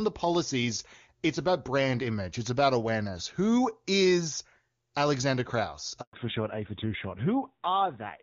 the policies, it's about brand image. It's about awareness. Who is Alexander Kraus, Alex for short, A for two short. Who are they?